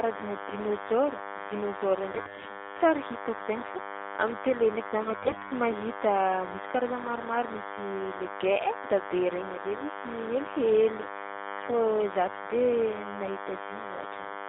Karazagna dinôzôro, dinôzôro zany ndraiky ts- tsary hitako zainy fô am'tele ndraiky za mahita misy karazany maromaro misy le geda be regny, avy eo misy helihely fô za tsy de nahita izy igny loatra ndraiky.